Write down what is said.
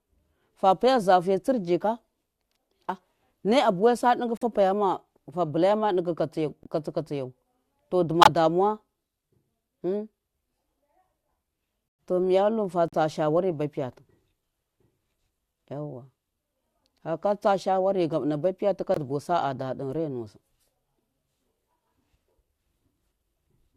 fapaya zati tsir jika ah ne a buwai sa digi fa payama fabulaya ɗugu kati tsi katsi yau to duma damuwa to miyalu fa tsa shawara ba piyati yauwa faka shawari gabuna bapiyati dubusa da ɗirai nusu.